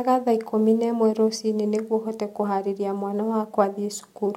thaa ikũmi na ĩmwe rũcinĩ nĩguo hote kũhaarĩria mwana wakwa athiĩ cukuru.